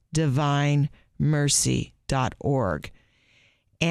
thedivinemercy.org.